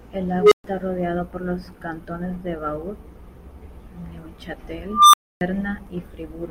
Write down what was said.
El lago está rodeado por los cantones de Vaud, Neuchâtel, Berna y Friburgo.